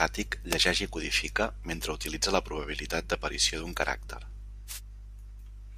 estàtic llegeix i codifica mentre utilitza la probabilitat d'aparició d'un caràcter.